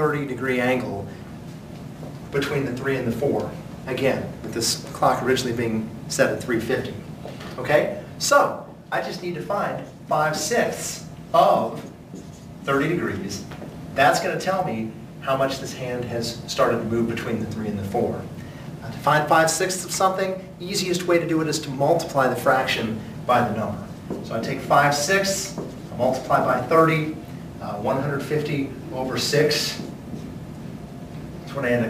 30 degree angle between the 3 and the 4. Again, with this clock originally being set at 350. Okay? So, I just need to find 5 sixths of 30 degrees, that's going to tell me how much this hand has started to move between the 3 and the 4. Uh, to find 5 sixths of something, easiest way to do it is to multiply the fraction by the number. So I take 5 sixths, I multiply by 30, uh, 150 over 6. That's what I end up